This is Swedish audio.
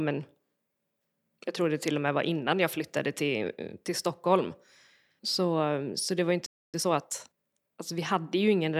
men, jag tror det till och med var innan jag flyttade till, till Stockholm. Så, så det var inte så att... Alltså vi hade ju ingen